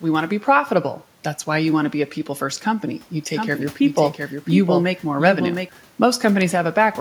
We want to be profitable. That's why you want to be a people first company. You take care of your people, you will make more revenue. Most companies have it backwards